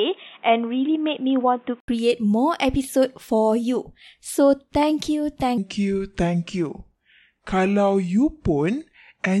and really made me want to create more episode for you. So thank you, thank you, thank you. Kalau you pun